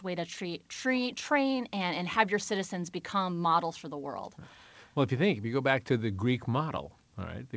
way to treat, treat train and, and have your citizens become models for the world. Well, if you think, if you go back to the Greek model, all right, the